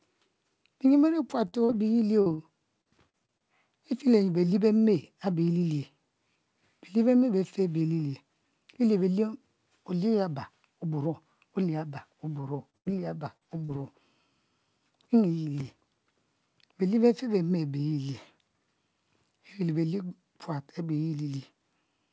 biyin biri puat abi yelie ife le belie beme abe e'lie lie belie beme befe abe e'lie lie oliebelie, olie abo oburo, olie aba oburo nyi ye e;lie be lie be fe be me abe ye e;lie iri le belie puat abe ye ilie